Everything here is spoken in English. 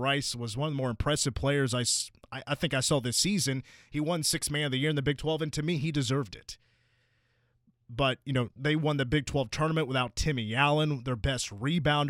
Rice was one of the more impressive players I, I think I saw this season. He won six man of the year in the Big 12, and to me, he deserved it. But, you know, they won the Big 12 tournament without Timmy Allen, their best rebounder,